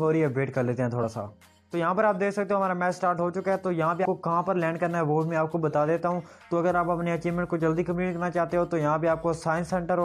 हो रही है वेट कर लेते हैं थोड़ा सा तो यहाँ पर आप देख सकते हो हमारा मैच स्टार्ट हो चुका है तो यहाँ पे आपको कहाँ पर लैंड करना है वो मैं आपको बता देता हूँ तो अगर आप अपने अचीवमेंट को जल्दी कम्प्लीट करना चाहते हो तो यहाँ पे आपको साइंस सेंटर